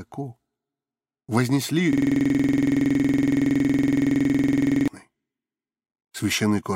высоко, вознесли вечной. Священный